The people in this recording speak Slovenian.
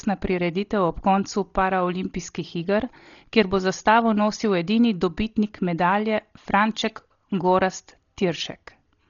prireditev ob koncu paraolimpijskih iger, kjer bo zastavo nosil edini dobitnik medalje Franček Gorazd Tiršek.